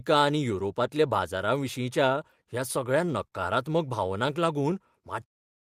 आनी युरोपांतल्या बाजाराविशींच्या ह्या सगळ्या नकारात्मक भावनांक लागून मातशें